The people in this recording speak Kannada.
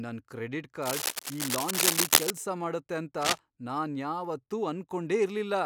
ನನ್ ಕ್ರೆಡಿಟ್ ಕಾರ್ಡ್ ಈ ಲಾಂಜಲ್ಲಿ ಕೆಲ್ಸ ಮಾಡತ್ತೆ ಅಂತ ನಾನ್ಯಾವತ್ತೂ ಅನ್ಕೊಂಡೇ ಇರ್ಲಿಲ್ಲ!